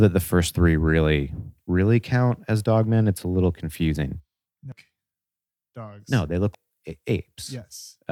that the first three really, really count as dogmen. It's a little confusing. No, like dogs. No, they look a- apes. Yes.